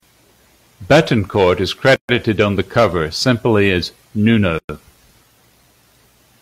Bettencourt is credited on the cover simply as "Nuno".